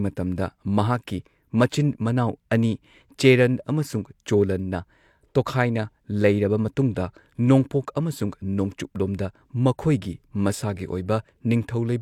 ꯃꯇꯝꯗ ꯃꯍꯥꯛꯀꯤ ꯃꯆꯤꯟ ꯃꯅꯥꯎ ꯑꯅꯤ ꯆꯦꯔꯟ ꯑꯃꯁꯨꯡ ꯆꯣꯂꯟꯅ ꯇꯣꯈꯥꯏꯅ ꯂꯩꯔꯕ ꯃꯇꯨꯡꯗ ꯅꯣꯡꯄꯣꯛ ꯑꯃꯁꯨꯡ ꯅꯣꯡꯆꯨꯞꯂꯣꯝꯗ ꯃꯈꯣꯏꯒꯤ ꯃꯁꯥꯒꯤ ꯑꯣꯏꯕ ꯅꯤꯡꯊꯧ